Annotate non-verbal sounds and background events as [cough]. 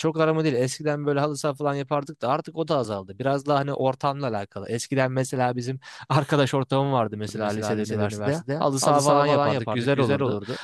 Çok arama değil. Eskiden böyle halı saha falan yapardık da artık o da azaldı. Biraz daha hani ortamla alakalı. Eskiden mesela bizim [laughs] arkadaş ortamım vardı mesela lisede, üniversitede. Halı saha falan yapardık. Güzel olurdu.